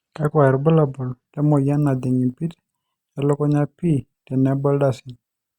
kakuai irbulabol le moyian najing' impit e lukunya p tenebo ildasin